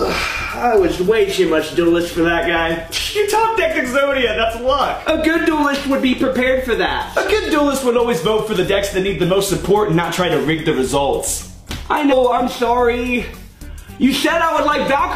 Ugh, I was way too much duelist for that guy. You top decked Exodia, that's luck. A good duelist would be prepared for that. A good duelist would always vote for the decks that need the most support and not try to rig the results. I know, I'm sorry. You said I would like